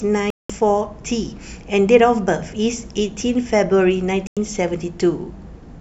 nine four T and date of birth is eighteen February nineteen seventy two